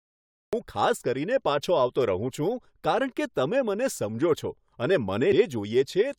હું ખાસ કરીને પાછો આવતો રહું છું, કારણ કે તમે મને સમજો છો અને મને જે જોઈએ છે